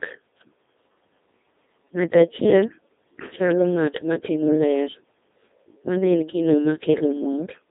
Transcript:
ng'ato achiel chalo ngat matimo ler, mano en gino matimo ler,